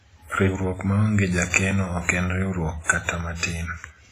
riwruok maonge jakeno ok en riwruok kata matin